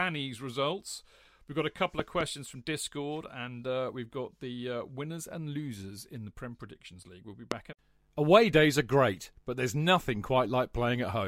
Fannies results. We've got a couple of questions from Discord, and uh, we've got the uh, winners and losers in the Prem Predictions League. We'll be back. In- Away days are great, but there's nothing quite like playing at home.